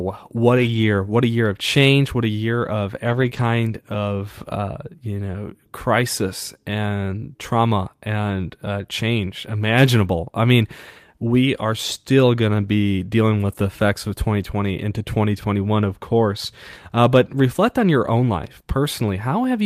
what a year! What a year of change! What a year of every kind of uh, you know crisis and trauma and uh, change imaginable. I mean, we are still going to be dealing with the effects of 2020 into 2021, of course. Uh, but reflect on your own life personally. How have